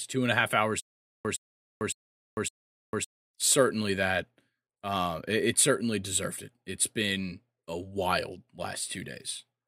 two and a half hours certainly that uh, it, it certainly deserved it. It's been a wild last two days.